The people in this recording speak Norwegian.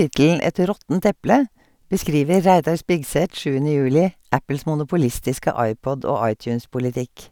tittelen "Et råttent eple" beskriver Reidar Spigseth 7. juli Apples monopolistiske iPod- og iTunes-politikk.